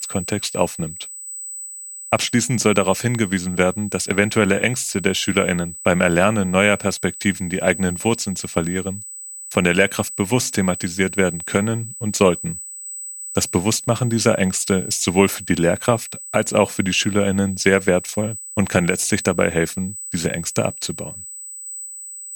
Unterrichtskontext aufnimmt. Abschließend soll darauf hingewiesen werden, dass eventuelle Ängste der Schülerinnen beim Erlernen neuer Perspektiven die eigenen Wurzeln zu verlieren, von der Lehrkraft bewusst thematisiert werden können und sollten. Das Bewusstmachen dieser Ängste ist sowohl für die Lehrkraft als auch für die Schülerinnen sehr wertvoll und kann letztlich dabei helfen, diese Ängste abzubauen.